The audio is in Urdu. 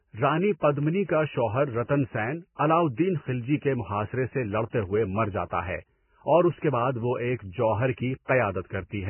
رانی پدمنی کا شوہر رتن سین علاء الدین خلجی کے محاصرے سے لڑتے ہوئے مر جاتا ہے، اور اس کے بعد وہ ایک جوہر کی قیادت کرتی